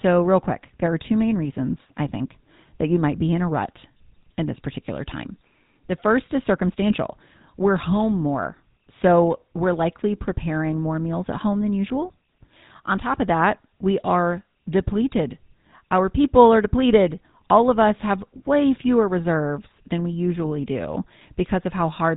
So, real quick, there are two main reasons, I think, that you might be in a rut in this particular time. The first is circumstantial. We're home more, so we're likely preparing more meals at home than usual. On top of that, we are depleted. Our people are depleted all of us have way fewer reserves than we usually do because of how hard